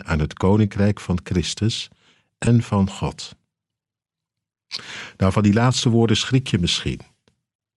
aan het koninkrijk van Christus en van God. Nou, van die laatste woorden schrik je misschien.